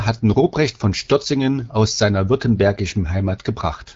hatte Ruprecht von Stotzingen aus seiner württembergischen Heimat gebracht.